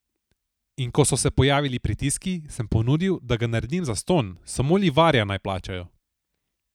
In ko so se pojavili pritiski, sem ponudil, da ga naredim zastonj, samo livarja naj plačajo.